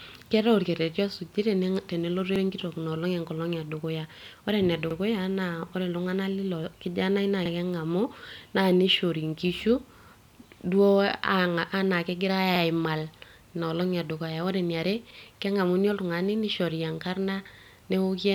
keetae orkerreti osuji tenelotu enkitok inolong edukuya ore enedukuya naa ore iltung'anak lilo kijanai naa keng'amu naa nishori inkishu duo anaa kegirae aimal inolong ore eniare keng'amuni oltung'ani nishori enkarrna neoki